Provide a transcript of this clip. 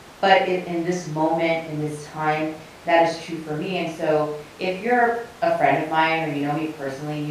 but in, in this moment in this time that is true for me and so if you're a friend of mine or you know me personally, you'd